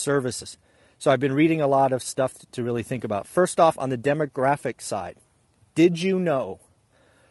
services. So I've been reading a lot of stuff to really think about. First off, on the demographic side, did you know